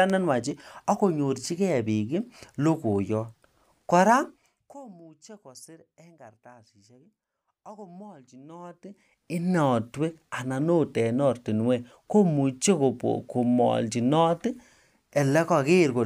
nenwach ako konyorchigei biik logoyot kora komuche kosir en kartasisiek aka komolchinot inotwek anan ot artinwek imuchel komolchinot elegeeere kole